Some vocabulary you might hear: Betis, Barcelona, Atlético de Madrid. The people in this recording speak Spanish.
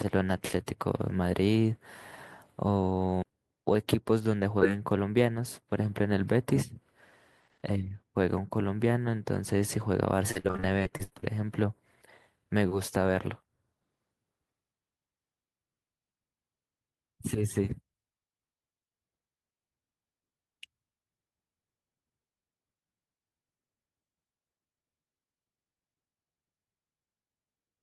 Barcelona Atlético de Madrid o, o equipos donde jueguen colombianos. Por ejemplo, en el Betis eh, juega un colombiano, entonces si juega Barcelona Betis, por ejemplo, me gusta verlo. Sí, sí,